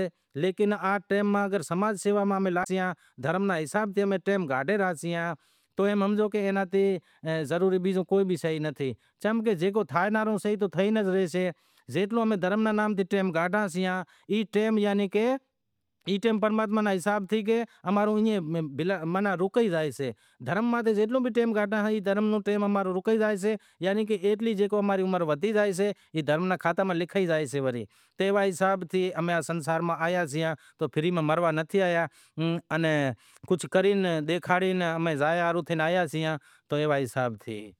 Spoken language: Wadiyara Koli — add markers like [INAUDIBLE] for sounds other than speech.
ایئے ناں نئے سر اتارو وری امیں تیل ہنڑو وری گوار راکھے چنگی طرح ہلائے کھادھو۔ ای گرمی رو فصل سئے مطلب وری بھینڈیوں، بھینڈیوں ای شئے کی شروع میں پہری تیل پکو کرو، تیل پکو کری وڑے لانڑ رو داگ ہنڑو، داگ ہنڑے وڑے بھینڈیوں وڈھی راکھسو پسے انے تیار کرے پسے وڑے روٹلاں رو پروگرام کریوں، روٹلاں رو پروگرام ای سئہ کہ پہری پانڑی، میٹھ لونڑ ترن چیزیں ملایوں، ترن چیزیں ملائے پسے کلاڑی راکھے پسے روٹلا گھڑوا شی ٹھیک اے ناں، روٹلا گھڑاوے پسے وڑی ای امیں کھاتا۔ ای گرمیاں رو شے، سیاراں روں سے مٹر، مٹر ای سئے کہ مٹر پھولے شاگ وگیرا کروں جیکو ای شئے، انیں بیزو سئے سیمپلی، سیمپلی مطلب والور، ای بھی سیاراں رو ایٹم سی ایئے ناں جیووں بھینڈیوں رو شاگ کرے ایوا نمونے تے ایئاں رو شاگ کریوں زائیشے، ٹھیک اے، ایئں ناں علاوا بیزی وات ای سئے کہ [HESITATION] سبزی جیکو سئے سیاراں ری سئے، متھی دہانڑا، پھودنو وگیرا متھے ہنڑے، شوں ایئے ماہ ذائقو